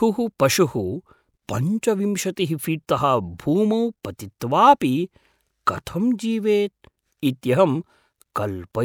पशुः पञ्चविंशतिः फ़ीट्तः भूमौ पतित्वापि कथं जीवेत् इत्यहं कल्पयितुं